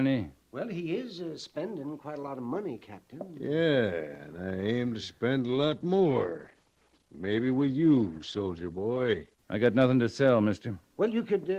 Well, he is uh, spending quite a lot of money, Captain. Yeah, and I aim to spend a lot more. Maybe with you, soldier boy. I got nothing to sell, mister. Well, you could uh,